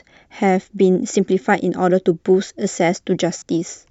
have been simplified in order to boost access to justice